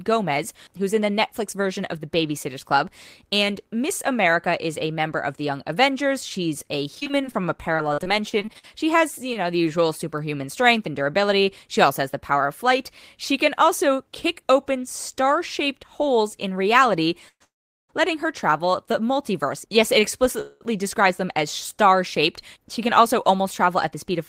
Gomez, who's in the Netflix version of The Babysitter's Club. And Miss America is a member of the Young Avengers. She's a human from a parallel dimension. She has, you know, the usual superhuman strength and durability. She also has the power of flight. She can also kick open star shaped holes in reality, letting her travel the multiverse. Yes, it explicitly describes them as star shaped. She can also almost travel at the speed of